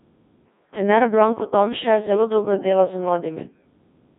Trener Branko Tamše zelo dobro dela z mladimi.